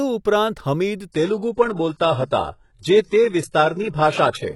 ઉપરાંત હમીદ તેલુગુ પણ બોલતા હતા, જે તે વિસ્તારની ભાષા છે.